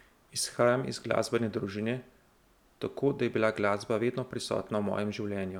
Izhajam iz glasbene družine tako da je bila glasba vedno prisotna v mojem življenju.